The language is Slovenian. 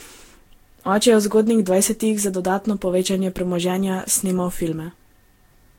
Oče je v zgodnjih dvajsetih, za dodatno povečanje premoženja, snemal filme.